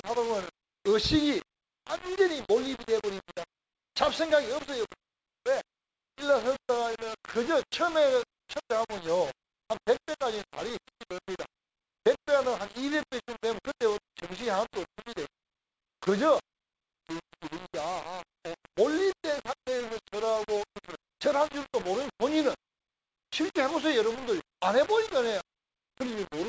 하다 보 의식이 완전히 몰입이 돼버립니다. 잡생각이 없어져 버립니다. 왜? 일어섰다가 일러 그저 처음에 천배 하면요. 한 100배까지는 다리에 힘이 듭니다. 100배 나한 200배쯤 되면 그때부터 정신이 하나도 없습니다. 그저 지장 보사 몰입된 상태에서 절하고 이래서 절한 줄도 모르면 본인은 실제 해보세요 여러분들 안 해보니까 요 네, 그런 지